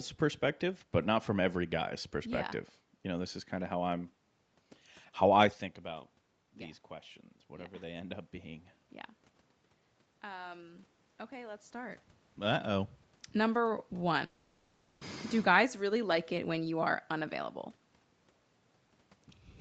perspective, but not from every guy's perspective. Yeah. You know, this is kind of how I'm, how I think about yeah. these questions, whatever yeah. they end up being. Yeah. Um, okay, let's start. Uh oh. Number one Do guys really like it when you are unavailable?